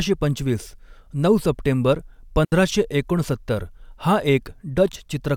पंचवीस नऊ सप्टेंबर पंधराशे एकोणसत्तर हा एक डच चित्रकार